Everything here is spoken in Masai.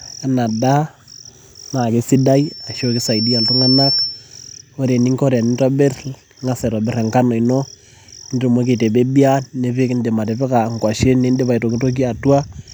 ena daa naa kisidai, ashu kisaidia iltunganak. ore eninko pee intobir. ing'as aitobir enkano ino, nitumoki aitebebiaa nitumoki atipika nwashen naitootuaa, atua,